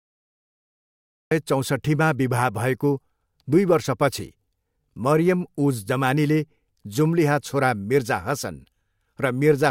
सय चौँसट्ठीमा विवाह भएको दुई वर्षपछि मरियम उज जमानीले जुम्ल्याहा छोरा मिर्जा हसन र मिर्जा